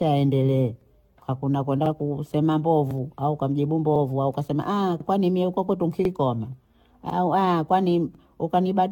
yaendelee, hakuna kwenda kusema mbovu au ukamjibu mbovu au ukasema kwani mie huko kwetu nkikoma au kwani ukanibada